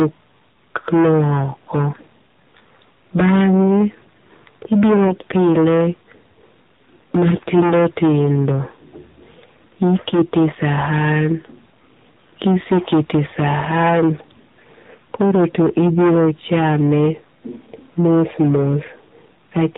opokno oko, bange ibiro pile matindo tindo ikete sahan , kisekete sahan to koro ibiro chamae kachiel